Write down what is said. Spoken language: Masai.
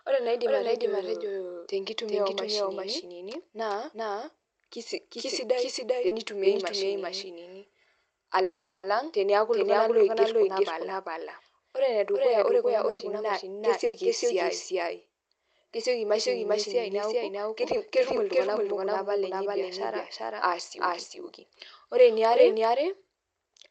Ore enaidim atejoo tenkitumia omashinini, naa [kisi] kisidai tenitumiai imashinini teneaku iltung'ana loigerr kuna pala. Ore enedukuya ore kuna mashinini naa kesioki esiai, kesioki imashinini esiai neaku ketum iltung'ana kumok kuna pala enye ebiashara aasioki. Ore eniare